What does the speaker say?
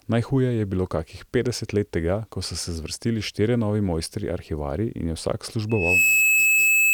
Najhuje je bilo kakih petdeset let tega, ko so se zvrstili štirje novi mojstri Arhivarji in je vsak služboval največ pet let.